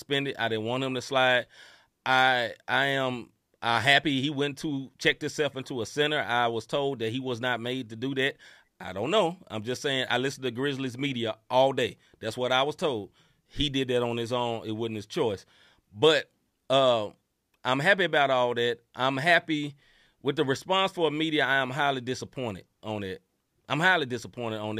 suspended. I didn't want him to slide. I I am uh, happy he went to checked himself into a center. I was told that he was not made to do that. I don't know. I'm just saying I listened to Grizzlies media all day. That's what I was told. He did that on his own. It wasn't his choice. But uh, I'm happy about all that. I'm happy with the response for media. I am highly disappointed on it. I'm highly disappointed on